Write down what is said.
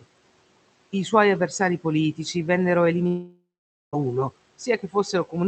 I suoi avversari politici vennero eliminati uno, sia che fossero